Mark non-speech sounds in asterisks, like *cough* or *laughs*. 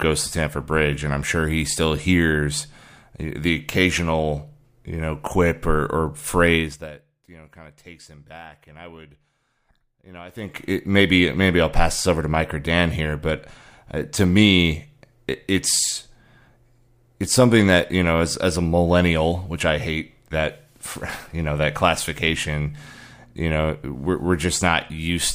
goes to Stamford Bridge, and I'm sure he still hears the occasional you know quip or, or phrase that you know kind of takes him back. And I would, you know, I think it, maybe maybe I'll pass this over to Mike or Dan here, but uh, to me, it, it's it's something that you know as as a millennial, which I hate that *laughs* you know that classification you know we're, we're just not used